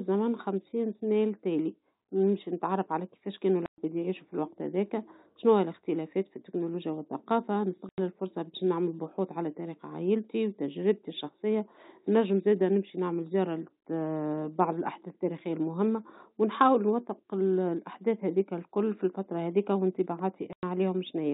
خمسين عامًا للوراء، نحب نشوف كيف كانت الحياة في الزمن هذا. نحب نسمع قصص من الكبار ونستمتع بالموسيقى والأفلام القديمة. نشارك في أنشطة ثقافية، ونتعرف على الناس من مختلف الأعمار. نحب نحتفظ بالذكريات ونكتبها في دفتر خاص، وبهذا نرجع للمستقبل ومعايا قصص جميلة.